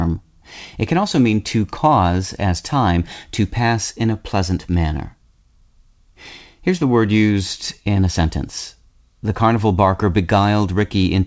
It can also mean to cause, as time, to pass in a pleasant manner. Here's the word used in a sentence. The carnival barker beguiled Ricky into